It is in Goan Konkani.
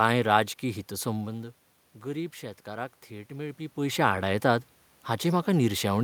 कांय राजकी हितसंबंद गरीब शेतकाराक थेट मेळपी पयशे आडायतात हाची म्हाका निरशेवणी